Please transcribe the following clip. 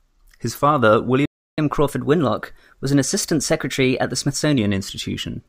His father, William Crawford Winlock, was an assistant secretary at the Smithsonian Institution.